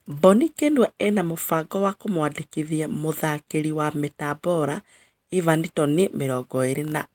Mbonikĩnua ĩnamũbango wa kũmwandĩkithia mũtharĩkĩri wa Bitambora, Ivani Toni, mĩrongoĩrĩ